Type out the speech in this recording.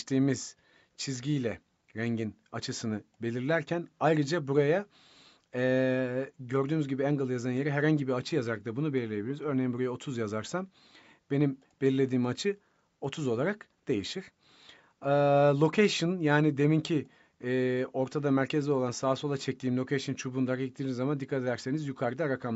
seçtiğimiz çizgiyle rengin açısını belirlerken ayrıca buraya e, gördüğünüz gibi angle yazan yeri herhangi bir açı yazarak da bunu belirleyebiliriz. Örneğin buraya 30 yazarsam benim belirlediğim açı 30 olarak değişir. E, location yani deminki e, ortada merkezde olan sağa sola çektiğim location çubuğunda da zaman dikkat ederseniz yukarıda rakamlar